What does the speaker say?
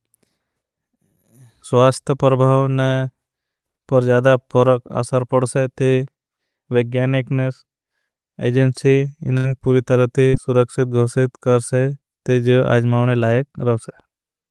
परभाव न पर ज़्यादा परग। अशार पड़से ती विज्ञानिकने ऐजन्सी इनांग पूरी तरह ती सुरक्षित। गोशित करसे ते जिव आजमावने लाइक रहूँसे।